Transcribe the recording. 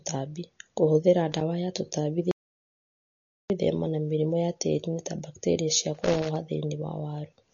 tũtambi. Kũhũthĩra ndawa ya tũtambi gwĩthema na mĩrimũ ya tĩriinĩ ta bakteria cia kũhoha thĩinĩ wa waru